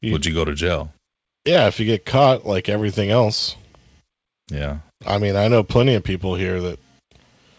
You, would you go to jail? Yeah, if you get caught like everything else. Yeah. I mean, I know plenty of people here that